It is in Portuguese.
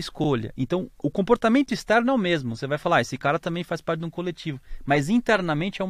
escolha. Então, o comportamento externo é o mesmo. Você vai falar, ah, esse cara também faz parte de um coletivo, mas internamente é